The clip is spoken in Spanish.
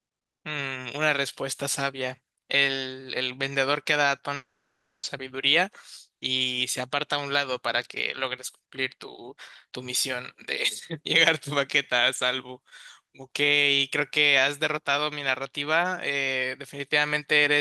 Mm, una respuesta sabia. El, el vendedor queda atónito sabiduría y se aparta a un lado para que logres cumplir tu, tu misión de llegar tu baqueta a salvo. Ok, creo que has derrotado mi narrativa. eh, definitivamente